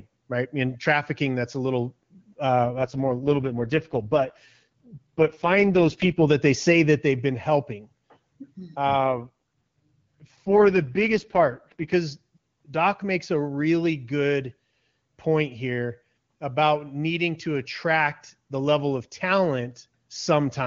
right? In trafficking, that's a little uh, that's a more a little bit more difficult, but but find those people that they say that they've been helping. Mm-hmm. Uh, for the biggest part, because Doc makes a really good point here about needing to attract the level of talent sometimes